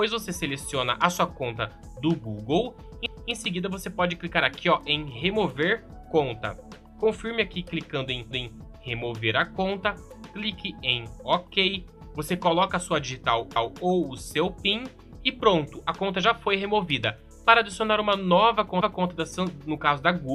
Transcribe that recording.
você seleciona a sua conta do Google, em seguida você pode clicar aqui ó, em remover conta. Confirme aqui clicando em remover a conta, clique em OK, você coloca a sua digital ou o seu PIN e pronto, a conta já foi removida. Para adicionar uma nova conta, da, no caso da Google,